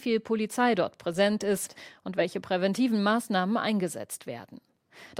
viel Polizei dort präsent ist und welche präventiven Maßnahmen eingesetzt werden.